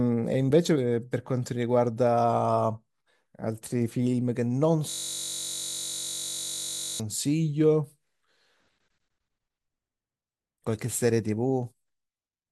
E, invece eh, per quanto riguarda altri film che non sono consiglio? Qualche serie TV?